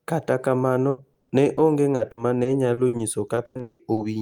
kata kamano ne onge ng'atma ne onyalo nyiso kaka ne owinjo